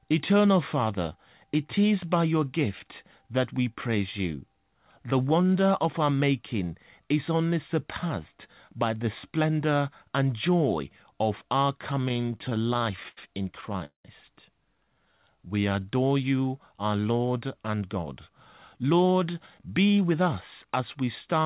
Eternal Father, it is by your gift that we praise you. The wonder of our making is only surpassed by the splendor and joy of our coming to life in Christ we adore you, our Lord and God. Lord, be with us as we start